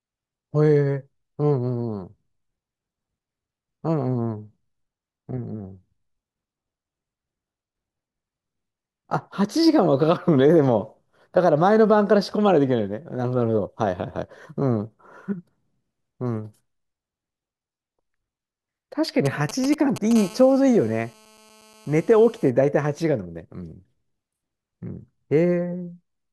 へえ。うん、うん、うん。うん、うんうん。うんうんあ、8時間はかかるのね、でも。だから前の晩から仕込まれていけないよね。なるほど、なるほど。はいはいはい。うん、うん。確かに8時間っていい、ちょうどいいよね。寝て起きて大体8時間だもんね。うん。うん。へえ。